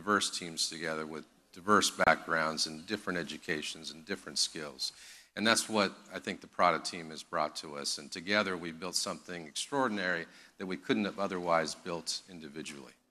diverse teams together with diverse backgrounds and different educations and different skills. And that's what I think the Prada team has brought to us. And together we built something extraordinary that we couldn't have otherwise built individually.